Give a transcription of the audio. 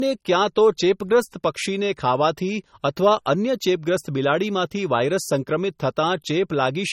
ક્યાં તો ચેપગ્રસ્ત પક્ષીને ખાવાથી અથવા અન્ય ચેપગ્રસ્ત બિલાડીમાંથી વાયરસ સંક્રમિત થતાં ચેપ લાગી